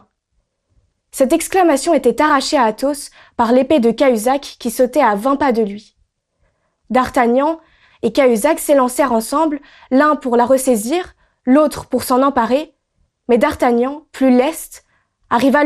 Cette exclamation était arrachée à Athos par l'épée de Cahusac qui sautait à vingt pas de lui. D'Artagnan et Cahusac s'élancèrent ensemble, l'un pour la ressaisir, l'autre pour s'en emparer, mais D'Artagnan, plus leste, arriva